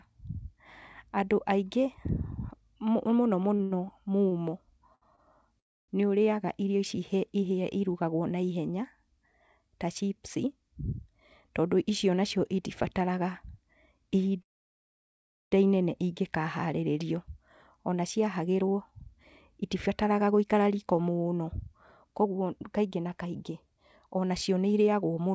Andũ aingĩ mũno mũno mumo nĩ ũrĩaga irio ici iruragwo naihenya, ta chips tondũ icio nacio itibataraga ihinda inene ingĩkaharĩrio. Ona ciahagĩrwo itibataraga gũikara riko mũno, koguo kaingĩ na kaingĩ onacio nĩ irĩagwo